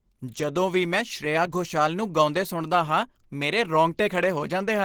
ਜਦੋਂ ਵੀ ਮੈਂ ਸ਼੍ਰੇਆ ਘੋਸ਼ਾਲ ਨੂੰ ਗਾਉਂਦੇ ਸੁਣਦਾ ਹਾਂ, ਮੇਰੇ ਰੋਂਗਟੇ ਖੜ੍ਹੇ ਹੋ ਜਾਂਦੇ